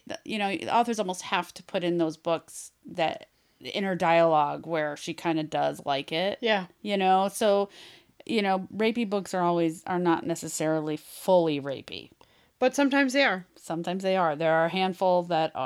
you know authors almost have to put in those books that inner dialogue where she kind of does like it yeah you know so you know rapey books are always are not necessarily fully rapey but sometimes they are sometimes they are there are a handful that